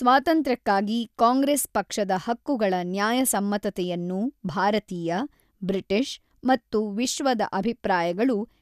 ಸ್ವಾತಂತ್ರ್ಯಕ್ಕಾಗಿ ಕಾಂಗ್ರೆಸ್ ಪಕ್ಷದ ಹಕ್ಕುಗಳ ನ್ಯಾಯಸಮ್ಮತತೆಯನ್ನು ಭಾರತೀಯ, ಬ್ರಿಟಿಷ್ ಮತ್ತು ವಿಶ್ವದ ಅಭಿಪ್ರಾಯಗಳು